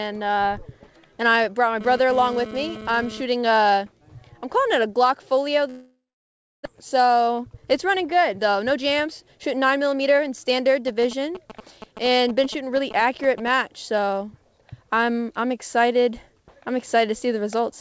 And uh, and I brought my brother along with me. I'm shooting a, uh, I'm calling it a Glock Folio So it's running good though. No jams. Shooting nine millimeter in standard division, and been shooting really accurate match. So I'm I'm excited. I'm excited to see the results.